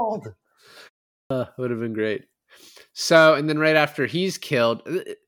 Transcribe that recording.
Uh, would have been great. So, and then right after he's killed, uh, uh,